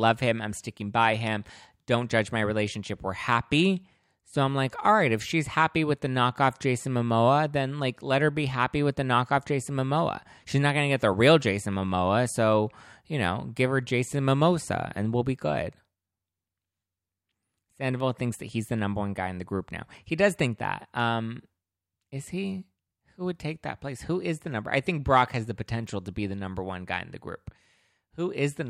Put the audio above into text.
love him. I'm sticking by him. Don't judge my relationship. We're happy. So I'm like, all right, if she's happy with the knockoff Jason Momoa, then like let her be happy with the knockoff Jason Momoa. She's not gonna get the real Jason Momoa, so you know, give her Jason Mimosa and we'll be good. Sandoval thinks that he's the number one guy in the group now. He does think that. Um, is he? Who would take that place? Who is the number? I think Brock has the potential to be the number one guy in the group. Who is the